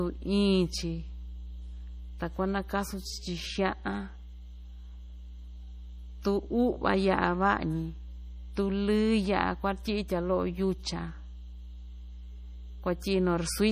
iin‑chi ta kuanakasun‑chi chi'in xa'an tu u'va ya'a va'a‑ñi, tu lɨɨ ya'a kuatyi'i tya lo'o yuchan, kuatyi'i norsuiza